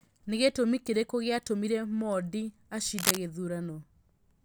nĩ gĩtũmi kĩrikũ gĩa tũmire modi acinde gĩthurano